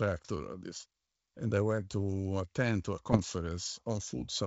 tractor, at this, and I went to attend to a conference on food